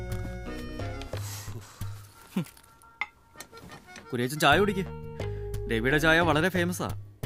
കുര്യേച്ചൻ ചായ കുടിക്ക് രവിയുടെ ചായ വളരെ ഫേമസാ